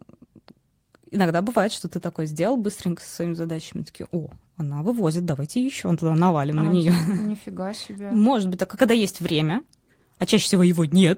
иногда бывает, что ты такой сделал быстренько со своими задачами, такие, о, она вывозит, давайте еще туда навалим а, на нее. Нифига себе. Может быть, так когда есть время, а чаще всего его нет,